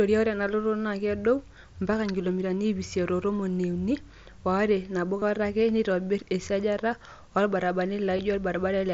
ore ena lototo naa kedouu ombaka inkilomitani iip isiet o tomoni unii o aare nabokata ake teinitobirr esiajata oo ilbaribarani laaijo olbaribari le